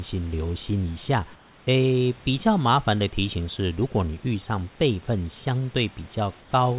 心留心一下。诶，比较麻烦的提醒是，如果你遇上辈分相对比较高